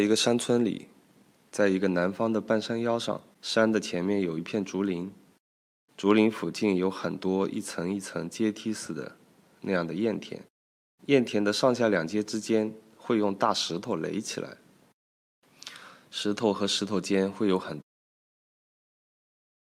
一个山村里，在一个南方的半山腰上，山的前面有一片竹林，竹林附近有很多一层一层阶梯似的那样的堰田，堰田的上下两阶之间会用大石头垒起来，石头和石头间会有很多缝隙，这里面经常有